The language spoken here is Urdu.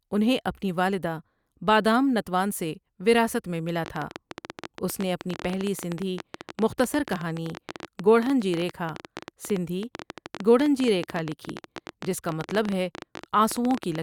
انہیں اپنی والدہ بادام نتوان سے وراثت میں ملا تھا اس نے اپنی پہلی سندھی مختصر کہانی گوڑھن جی ریکھا سندھی ڳوڙهن جي ریکا لکھی جس کا مطلب ہے آنسوؤں کی